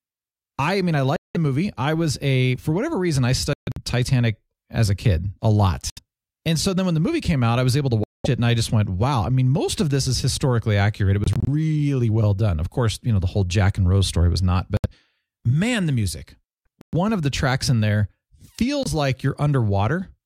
I mean, I liked movie. I was a, for whatever reason, I studied Titanic as a kid a lot. And so then when the movie came out, I was able to watch it and I just went, wow. I mean, most of this is historically accurate. It was really well done. Of course, you know, the whole Jack and Rose story was not, but man, the music. One of the tracks in there feels like you're underwater.